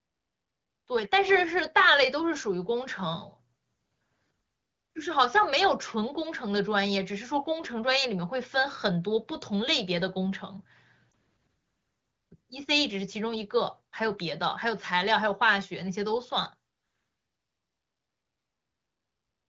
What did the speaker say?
对，但是是大类都是属于工程，就是好像没有纯工程的专业，只是说工程专业里面会分很多不同类别的工程，ECE 只是其中一个，还有别的，还有材料，还有化学那些都算。